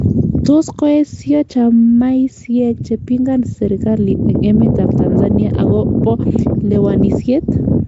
Tos koesio chamaisiek che pingani serkali en emet ab Tanzania akobo lewenisiet